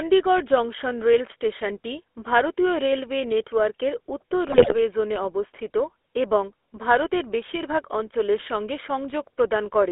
Chandigarh junction rail স্টেশনটি ভারতীয় railway নেটওয়ার্কের উত্তর রেলওয়ে জোনে অবস্থিত এবং ভারতের বেশিরভাগ অঞ্চলের সঙ্গে সংযোগ প্রদান করে।